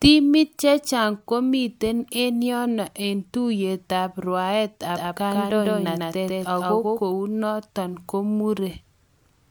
Timit chechaang komiten en yano en tuyet ap rwaet ap kandonatet, ago kou naton komure